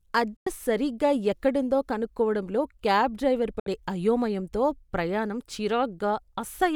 address సరిగ్గా ఎక్కడుందో కనుక్కోవడంలో క్యాబ్ డ్రైవర్ పడే అయోమయంతో ప్రయాణం చిరాగ్గా, అసహ్యంగా